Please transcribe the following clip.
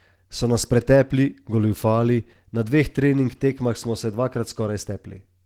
So nas pretepli, goljufali, na dveh trening tekmah smo se dvakrat skoraj stepli ...